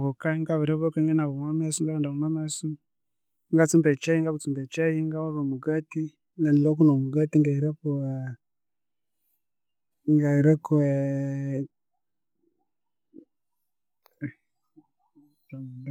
ingabuka, ngabiribuka, inganaba omwameso, ngabinaba omwameso, ingatsumba ekyayi, ngabiritsumba ekyayi, ngawulha omugathi, ingalirako nomungathi ingahirakwa, ingahirekwe